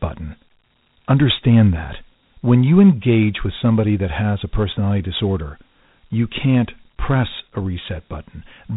button. Understand that. When you engage with somebody that has a personality disorder, you can't press a reset button.